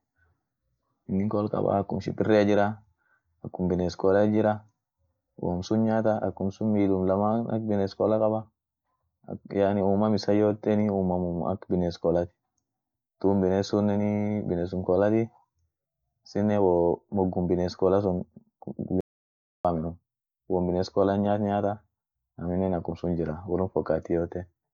inin kool kaba akum shimpirea jira, akum biness koola jira, woom sun nyaata akumsun milum laman ak bines koola kaba, ak umam isan yooteni umamum ak bines koolat duum biness sunenii binessum koolati, issinen wo mugum biness koola sun biness wamenu, wom bines koola nyaat nyaata aminen akumsun jira wolum fokati yoote.